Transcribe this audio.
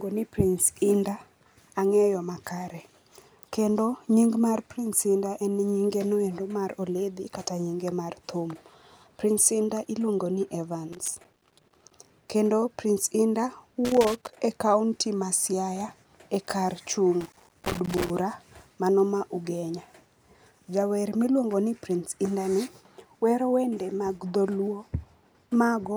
ni Prince Indah angeyo makare kendo nying mar Prince Indah en nyinge mar oledhi kata nyinge mar thum. Price Indah iluongo ni Evance. Kendo Prince indah wuok e kaunti ma Siaya ekar chung od bura mano ma Ugenya. Jawer miluongo ni Prince inddah wero wende mag dholuo mago